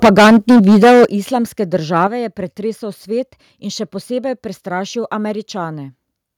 propagandni video Islamske države je pretresel svet in še posebej prestrašil Američane.